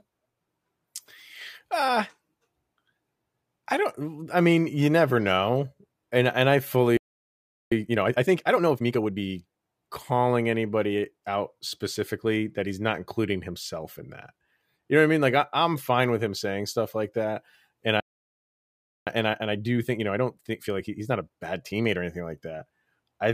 Uh, I don't, I mean, you never know. And, and I fully, you know, I, I think, I don't know if Mika would be calling anybody out specifically that he's not including himself in that. You know what I mean? Like I, am fine with him saying stuff like that and I and I and I do think you know I don't think feel like he, he's not a bad teammate or anything like that. I